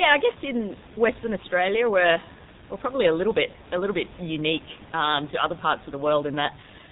yeah, I guess in Western Australia, we're we're probably a little bit a little bit unique um, to other parts of the world in that